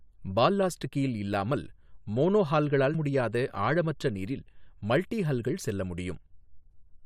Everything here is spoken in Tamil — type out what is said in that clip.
பால்லாஸ்ட் கீல் இல்லாமல், மோனோஹால்களால் முடியாத ஆழமற்ற நீரில் மல்டிஹல்கள் செல்ல முடியும்.